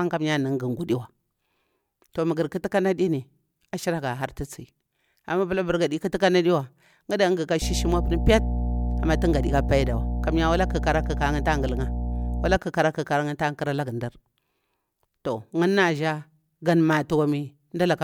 kamiya nakha kamiya ga ngudin. Toh mah gari ƙuti, kanadine lashiraga a hartisi, amah abir gadi ƙuti kanadiwa. Ngadankha gaka shi- shi npu pat ama tin gadika paidawa kamiya wallah kaka a ka ta ngu- ngul kha, wallah karaka ta nƙuralaga ndir. Toh ngani asha gan matiwa wani ndulaka